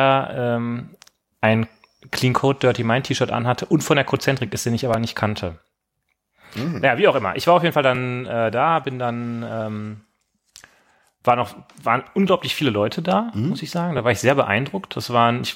der ähm, ein Clean Code Dirty Mind T-Shirt anhatte und von der Cozentrik ist, den ich aber nicht kannte. Mhm. Ja, wie auch immer. Ich war auf jeden Fall dann äh, da, bin dann, ähm, war noch, waren unglaublich viele Leute da, mhm. muss ich sagen. Da war ich sehr beeindruckt. Das waren, ich